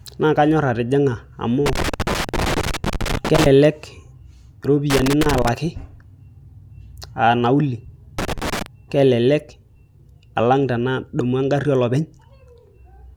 naakanyor atijing'a amu kelelek iropiyiani naalaki aaa nauli kelelek alang tenadumu engari olopeny